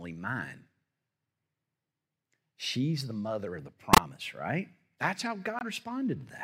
mine. She's the mother of the promise, right? That's how God responded to that.